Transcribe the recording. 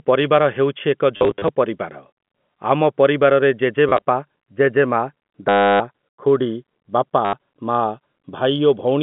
ପରିବାର ହେଉଛି ଏକ ଯୌଥ ପରିବାର । ଆମ ପରିବାରରେ ଜେଜେବାପା, ଜେଜେମା, ଖୁଡ଼ୀ, ବାପା, ମାଆ, ଭାଇ ଓ ଭଉଣୀ